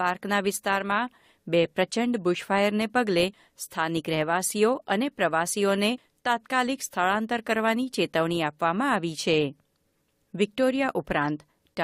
પાર્કના વિસ્તારમાં બે પ્રચંડ બુશફાયરને પગલે સ્થાનિક રહેવાસીઓ અને પ્રવાસીઓને તાત્કાલિક સ્થળાંતર કરવાની ચેતવણી આપવામાં આવી છે વિક્ટોરિયા ઉપરાંત